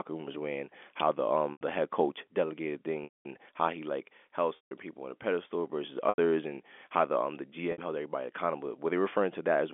rooms ran, how the um the head coach delegated things, and how he like held certain people on a pedestal versus others, and how the um the GM held everybody accountable. Were they referring to that as